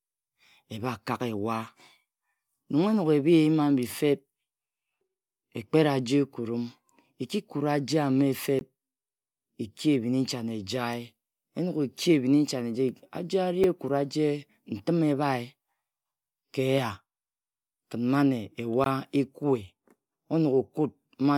ebha kak ewa. Nong enog ebhe eyim abhi feb, ekpet aje-e ekurihm. Ekikut aje-e ame feb, eki ebhin nchane jae. Enog eki ebhin nchane aje ari ekura aje nhin ebhae ka eya khin mane ewa ekue. Onog okut mma